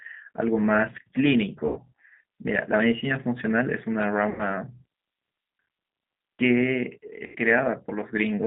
algo más clínico. Mira, la medicina funcional es una rama que eh, creada por los gringos,